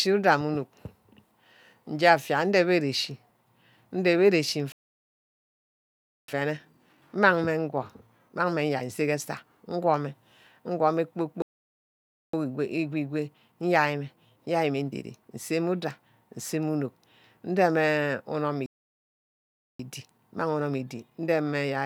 Uda mme unork. nje affia ndep arechi. ndep arechi mfene. mmang mme ngwor, mmang mme nyai nse ke asa ngwor mme. ngwor mme kpor kpork ígo ígwe ígwe. nyai mme nderi. nseme udah. nseme unork. ndeme ya